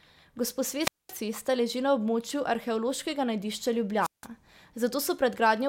Gosposvetska cesta leži na območju arheološkega najdišča Ljubljana, zato so pred gradnjo